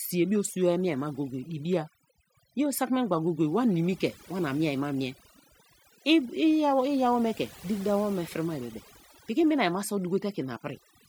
siia bo sua mie me go-go-e ibia, ye saki memgba go-go-e wa nimi ke wana miea ma mie, i-awome ke diri dawo wari me frima-e bebe piki miea ma bo duka en na pri